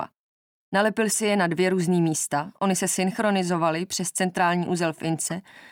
Nalepil si je na dvě různý místa, oni se synchronizovali přes centrální úzel v ince